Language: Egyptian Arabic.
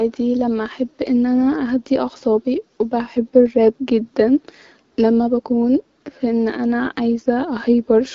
خياليه ممتعه جدا جدا - فكرتها مختلفه عن-روايات كتير-وقصص خياليه كتير هي تلات اجزاء وارشحها جدا-ان اي حد تاني يقرا غير لانها حقيق ممتعه مش